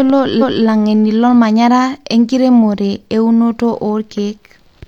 ilangeni lomanyara enkiremore ounoto okeek.